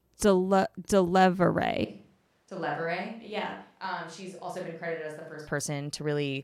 de Levere. Delevere. Yeah. Um, she's also been credited as the first person to really